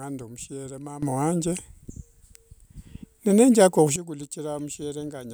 nende mushiere, mama wanje, nethaka khushugulikira mushiere